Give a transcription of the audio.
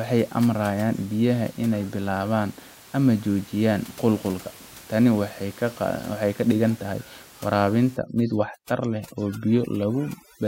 waxay amraayaan biyaha inay bilaabaan ama joojiyaan qulqulka. Tani waxay ka dhigtay waraabinta mid waxtar leh oo biyo